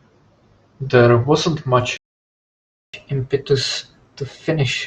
There wasn't much impetus to finish